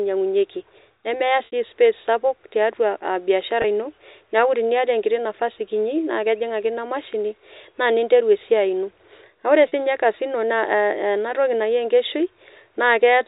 nainyang'unyeki nemeya sii space sapuk teatua biashara ino naaku tenieta enkiti napasi kinyi naa kejing' ake ina imashini naa ninteru esiai ino, naa ore sii ninye kasino naa ana toki najii enkeshi naa